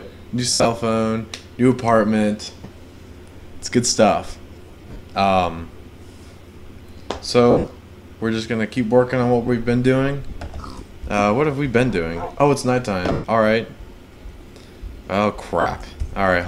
new cell phone, new apartment. It's good stuff. Um, so we're just gonna keep working on what we've been doing. Uh, what have we been doing? Oh, it's nighttime. All right. Oh crap. All right,